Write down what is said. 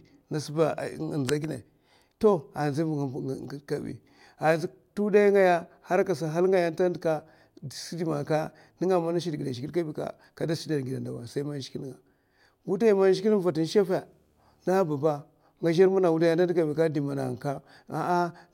to kinè n'tè wuday nga hara aka sada n'hal ngaya nènga a man aka sada a shidan giè a zhigilè nga ka man a babba di man a wu day nènga zaman